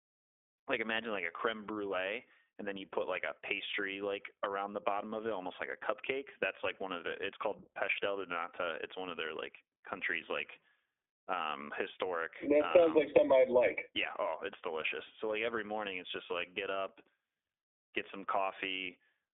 like imagine like a creme brulee, and then you put like a pastry like around the bottom of it, almost like a cupcake. That's like one of the. It's called pastel de nata. It's one of their like countries like um historic that sounds um, like something i'd like yeah oh it's delicious so like every morning it's just like get up get some coffee